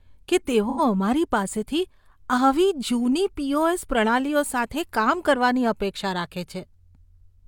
કે તેઓ અમારી પાસેથી આવી જૂની પી.ઓ.એસ. પ્રણાલીઓ સાથે કામ કરવાની અપેક્ષા રાખે છે.